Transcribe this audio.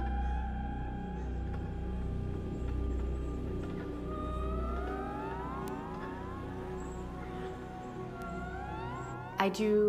I do